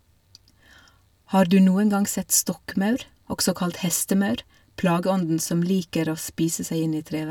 Har du noen gang sett stokkmaur, også kalt hestemaur, plageånden som liker å spise seg inn i